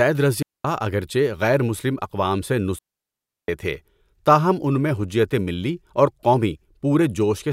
زیدؓ اگرچہ غیر مسلم اقوام سے نصرت تھے، تاہم ان میں حجیتِ ملی اور قومی پورے جوش کے